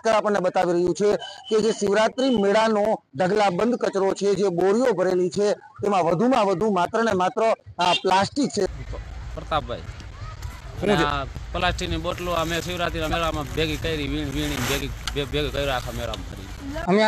ભાસ્કર આપણને બતાવી રહ્યું છે કે જે શિવરાત્રિ મેળાનો ઢગલાબંધ કચરો છે જે બોરીઓ ભરેલી છે તેમાં વધુમાં વધુ માત્ર ને માત્ર પ્લાસ્ટિક છે પ્રતાપભાઈ પ્લાસ્ટિકની બોટલો અમે શિવરાત્રીના મેળામાં ભેગી કરી વીણ વીણી ભેગી ભેગી કર્યો આખા મેળામાં ફરી અમે